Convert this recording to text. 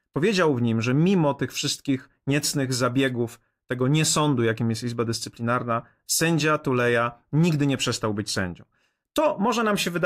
Powiedział w nim, że mimo tych wszystkich niecnych zabiegów, tego niesądu, jakim jest Izba Dyscyplinarna, sędzia Tuleja nigdy nie przestał być sędzią. To może nam się